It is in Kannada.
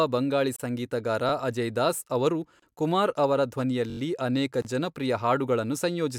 ಬಂಗಾಳಿ ಸಂಗೀತಗಾರ ಅಜಯ್ ದಾಸ್, ಅವರು ಕುಮಾರ್ ಅವರ ಧ್ವನಿಯಲ್ಲಿ ಅನೇಕ ಜನಪ್ರಿಯ ಹಾಡುಗಳನ್ನು